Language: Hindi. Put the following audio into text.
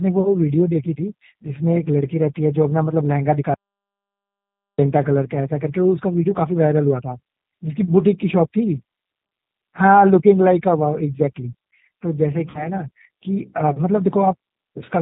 वो वीडियो देखी थी जिसमें एक लड़की रहती है जो अपना मतलब लहंगा दिखाती मैजेंटा कलर का ऐसा करके वो उसका वीडियो काफी वायरल हुआ था जिसकी बुटीक की शॉप थी हाँ looking like a wow exactly तो जैसे क्या ना कि अ, मतलब देखो आप उसका